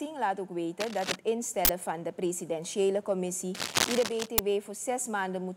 Singh laat ook weten dat het instellen van de presidentiële commissie, die de BTW voor zes maanden moet